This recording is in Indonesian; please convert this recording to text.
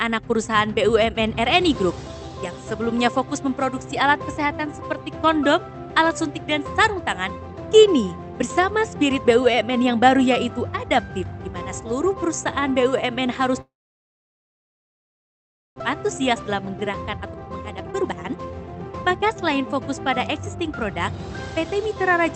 anak perusahaan BUMN RNI Group yang sebelumnya fokus memproduksi alat kesehatan seperti kondom, alat suntik dan sarung tangan, kini bersama spirit BUMN yang baru yaitu adaptif di mana seluruh perusahaan BUMN harus antusias dalam menggerakkan atau menghadapi perubahan maka selain fokus pada existing produk, PT Mitra Raja